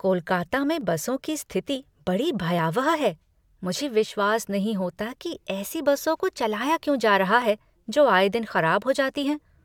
कोलकाता में बसों की स्थिति बड़ी भयावह है! मुझे विश्वास नहीं होता कि ऐसी बसों को चलाया क्यों जा रहा है जो आए दिन खराब हो जाती हैं,